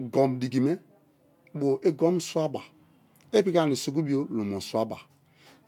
gun diki me. bo i gun swaba i piki ani suku bio lu̱mo swaba